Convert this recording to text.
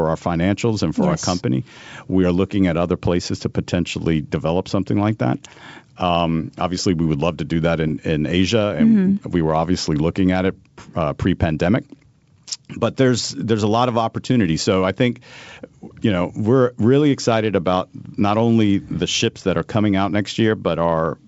our financials and for yes. our company. We are looking at other places to potentially develop something like that. Um, obviously, we would love to do that in, in Asia, and mm-hmm. we were obviously looking at it uh, pre pandemic but there's there's a lot of opportunity. So I think you know we're really excited about not only the ships that are coming out next year, but our